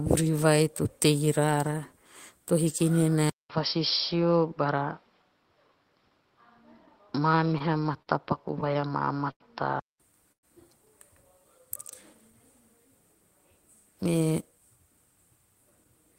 vuri vai to tei raara. to hiki ni nea vasisio bara maa meha matapaku vai amaa mataa. Me